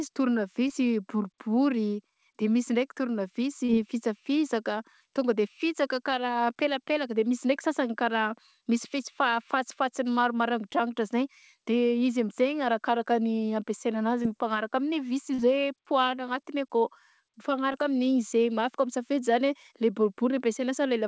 tornavisy boribory de misy ndraika tornavisy fisafisaka tonga de fitsaka karaha pelapelaka de misy ndraiky sasany karaha misy fisfa- fatsifatsiny maro maranidranitra zegny izy am'zegny arakaraka ny ampesegna agnazy mifagnaraka aminy visy zay poahagna agnatiny akao mifagnaraka amin'ny zay afaka misafidy zany hoe le boribory ny ampesegna sa le